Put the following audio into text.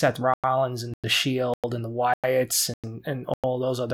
Seth Rollins and The Shield and the Wyatts and, and all those other